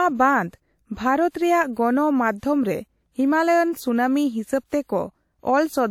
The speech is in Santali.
ᱵᱟᱱᱫᱚ ᱵᱷᱟᱨᱚᱛ ᱨᱮᱭᱟᱜ ᱜᱚᱱᱚᱢᱟᱫᱽᱫᱷᱚᱢ ᱨᱮ 'ᱦᱤᱢᱟᱞᱚᱭᱟᱱ ᱥᱩᱱᱟᱹᱢᱤ' ᱦᱤᱥᱟᱹᱵᱽᱛᱮ ᱠᱚ ᱚᱞᱥᱚᱫᱚᱨ